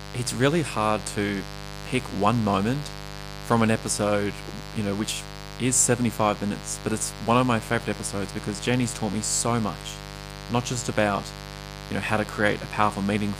It's really hard to pick one moment from an episode, you know, which is 75 minutes, but it's one of my favorite episodes because Jenny's taught me so much, not just about you know how to create a powerful meeting